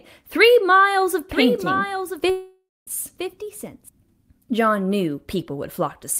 Three miles of painting, 50 cents. John knew people would flock to